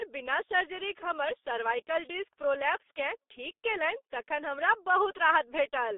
बिना सर्जरीक हमर सर्वाइकल डिस्क प्रोलैप्सकेँ ठीक कयलनि तखन हमरा बहुत राहत भेटल।